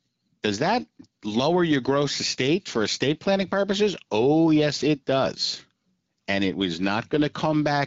Does that lower your gross estate for estate planning purposes? Oh, yes, it does. And it was not going to come back